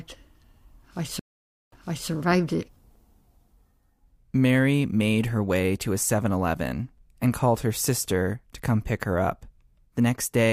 I survived it. Mary made her way to a 7-Eleven and called her sister to come pick her up. The next